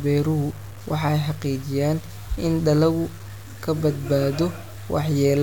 beeruhu waxay xaqiijiyaan in dalaggu ka badbaado waxyeellada.